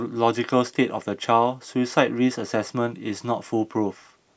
psychological state of the child suicide risk assessment is not foolproof